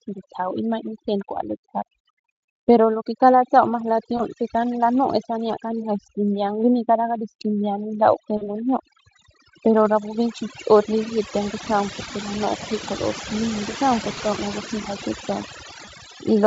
ndutsajau y maiñ y maiñ niken kua lutsajap pero lo que kauk latsa'au mas latiun se lanu'u es sania kani jay skimbiang limy kara kari skimbian nin lau ken ngunjiu pero rapu bien xichu'ut liljit de ngusaung porque lanu'u kunji kul'us ninjiñ ngusaung pus kaung napu si jay tutum y